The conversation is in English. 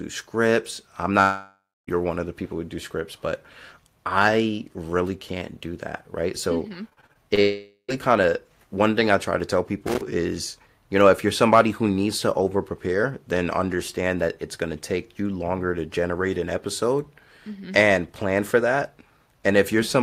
scripts. I'm not you're one of the people who do scripts, but I really can't do that, right? So mm-hmm. it, kind of one thing I try to tell people is, you know, if you're somebody who needs to over prepare, then understand that it's going to take you longer to generate an episode mm-hmm. and plan for that. And if you're